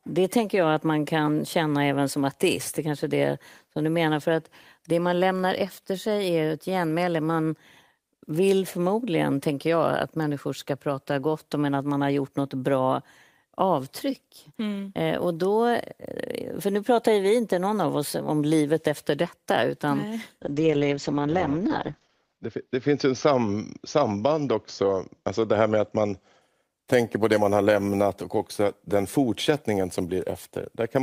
det tänker jag att man kan känna även som ateist, det kanske är det som du menar. För att det man lämnar efter sig är ett genmäle. Man, vill förmodligen, tänker jag, att människor ska prata gott om en, att man har gjort något bra avtryck. Mm. Eh, och då, eh, för nu pratar ju vi inte, någon av oss, om livet efter detta, utan Nej. det liv som man mm. lämnar. Det, det finns ju en sam, samband också, alltså det här med att man tänker på det man har lämnat och också den fortsättningen som blir efter. Där kan